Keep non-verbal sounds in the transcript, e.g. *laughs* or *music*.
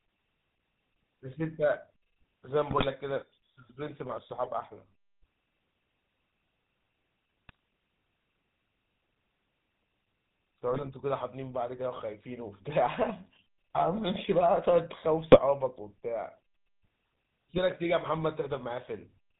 بس انت زي ما بقول لك كده السسبنس مع الصحاب احلى تقعدوا انتوا كده حاضنين بعض كده وخايفين وبتاع *laughs* عم امشي بقى تقعد تخوف صحابك وبتاع لك تيجي يا محمد تحضر معايا فيلم